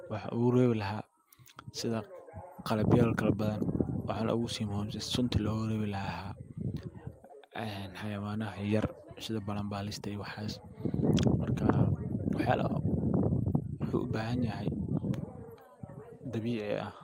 Waxan ogu rebi laha sida qalabyal kala badan waxaana ogu si muhiimsan sunta loga rebi laha ee xayawanaha yayar sida balanbalista iyo waxaas marka waxyaala waxuu u bahanyahay dabiici ah